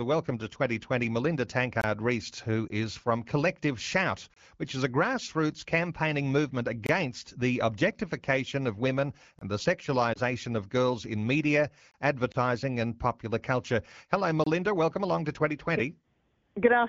welcome to 2020 Melinda Tankard Reist, who is from Collective Shout, which is a grassroots campaigning movement against the objectification of women and the sexualization of girls in media, advertising, and popular culture. Hello, Melinda. Welcome along to 2020. Good